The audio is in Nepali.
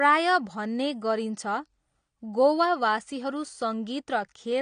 प्रायः भन्ने गरिन्छ, 'गोवावासीहरू सङ्गीत र